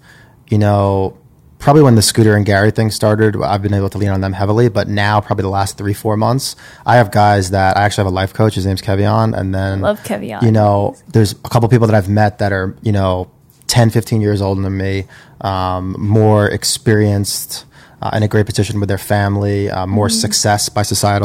you know, probably when the Scooter and Gary thing started, I've been able to lean on them heavily. But now, probably the last three, four months, I have guys that I actually have a life coach. His name's Kevion. And then, love Kevion. You know, there's a couple people that I've met that are, you know, 10, 15 years older than me, um, more experienced uh, in a great position with their family, uh, more mm-hmm. success by societal